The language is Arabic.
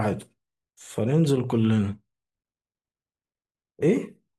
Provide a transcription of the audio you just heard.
براحتكم فننزل كلنا ايه